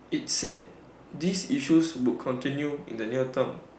IT said these issues would continue in the near term